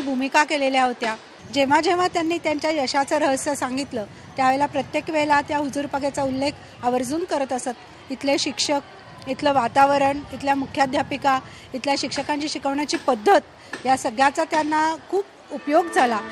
भूमिका केलेल्या होत्या जेव्हा जेव्हा त्यांनी त्यांच्या यशाचं रहस्य सांगितलं त्यावेळेला प्रत्येक वेळेला त्या हुजूरबागेचा उल्लेख आवर्जून करत असत इथले शिक्षक इथलं वातावरण इथल्या मुख्याध्यापिका इथल्या शिक्षकांची शिकवण्याची पद्धत या सगळ्याचा त्यांना खूप उपयोग झाला